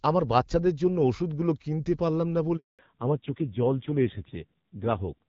আমার বাচ্চাদের জন্য ওষুধগুলো কিনতে পারলাম না বলে আমার চোখে জল চলে এসেছে। গ্রাহক